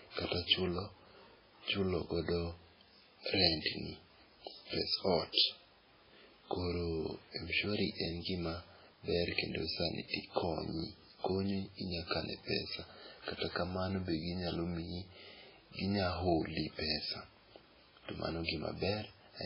kata ichulo godo rent ni pes ot koro mshwari en gi ma ber kendo sani dhi konyi konyi inya kane pesa kata kamao be gi nya miyi gi nya oli pesa to mano gi maber